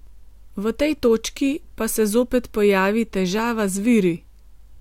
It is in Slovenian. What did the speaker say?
V tej točki pa se zopet pojavi težava z viri.